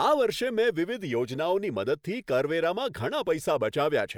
આ વર્ષે મેં વિવિધ યોજનાઓની મદદથી કરવેરામાં ઘણા પૈસા બચાવ્યા છે.